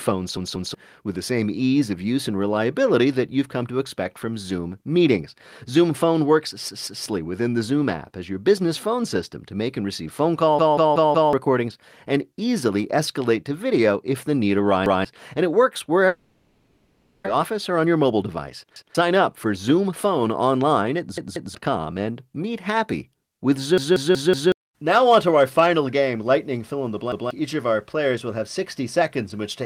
phone solution with the same ease of use and reliability that you've come to expect from Zoom meetings. Zoom Phone works seamlessly within the Zoom app as your business phone system to make and receive phone calls, capture call recordings, and easily escalate to video if the need arises. And it works wherever office or on your mobile device. Sign up for Zoom Phone online at zoom.com and meet happy with Zoom. Now on to our final game, Lightning Fill in the Blank. Each of our players will have 60 seconds in which to